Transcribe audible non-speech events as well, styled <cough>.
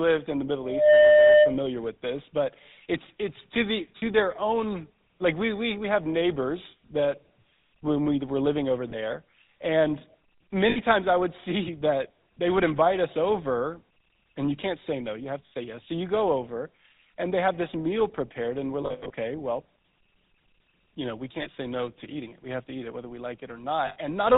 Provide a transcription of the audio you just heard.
lived in the Middle East, so we're very familiar with this, but it's, it's to, the, to their own, like we, we, we have neighbors that when we were living over there, and many times I would <laughs> see that they would invite us over and you can't say no, you have to say yes. So you go over, and they have this meal prepared, and we're like, okay, well, you know, we can't say no to eating it. We have to eat it whether we like it or not. And not